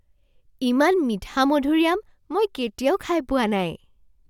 ইমান মিঠা মধুৰি আম মই কেতিয়াও খাই পোৱা নাই!